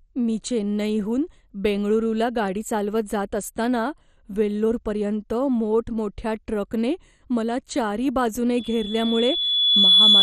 मी चेन्नईहून बेंगळुरूला गाडी चालवत जात असताना वेल्लोरपर्यंत मोठमोठ्या ट्रकने मला चारीबाजूने घेरल्यामुळे महामार्ग